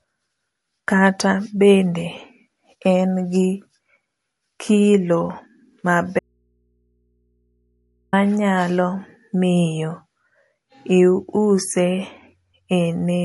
kata bende en gi kilo maber manyalo miyo iuse e